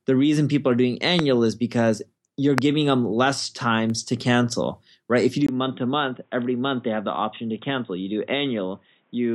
The reason people are doing annual is because you're giving them less times to cancel right? If you do month to month, every month they have the option to cancel. You do annual, you